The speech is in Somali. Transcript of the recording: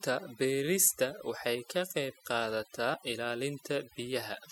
beerista waxay ka qayb qaadataa ilaalinta biyaha.